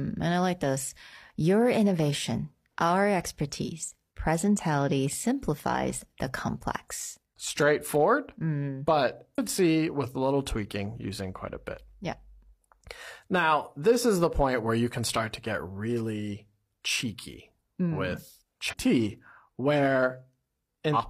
and I like this. Your innovation, our expertise, presentality simplifies the complex. Straightforward, mm. but could see with a little tweaking using quite a bit. Yeah. Now, this is the point where you can start to get really cheeky mm. with ChatGPT, where stopping